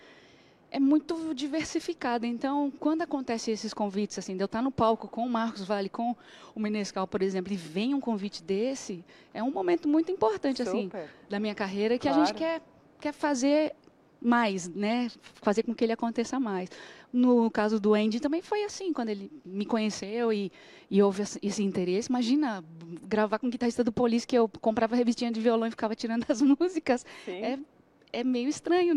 é muito diversificada. Então, quando acontecem esses convites, assim, de eu estar no palco com o Marcos Vale, com o Menescal, por exemplo, e vem um convite desse, é um momento muito importante, assim, da minha carreira, que claro. a gente quer, quer fazer mais, né? Fazer com que ele aconteça mais. No caso do Andy também foi assim, quando ele me conheceu e, e houve esse interesse. Imagina gravar com o guitarrista do Police, que eu comprava revistinha de violão e ficava tirando as músicas. Sim. É, é meio estranho,